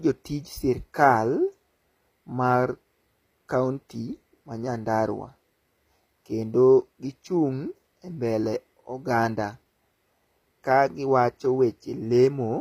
jotij sirkal mar kaunti ma nyandarua kendo gichung' e mbele oganda ka giwacho weche lemo